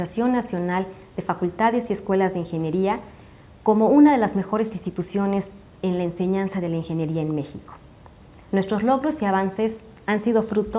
Asociación Nacional de Facultades y Escuelas de Ingeniería como una de las mejores instituciones en la enseñanza de la ingeniería en México. Nuestros logros y avances han sido fruto